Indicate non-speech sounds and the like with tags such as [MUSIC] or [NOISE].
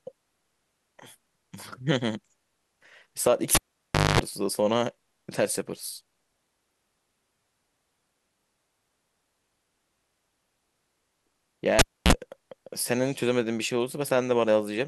[LAUGHS] Bir saat iki yaparız. da Sonra ters yaparız. Yani senin çözemediğin bir şey olursa ben sen de bana yaz diyeceğim